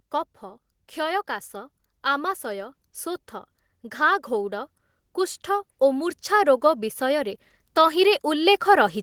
କଫ, କ୍ଷୟକାଶ, ଆମାଶୟ, ଶୋଥ, ଘା ଘଉଡ଼, କୁଷ୍ଠ ଓ ମୂର୍ଚ୍ଛା ରୋଗ ବିଷୟରେ ତହିଁରେ ଉଲ୍ଲେଖ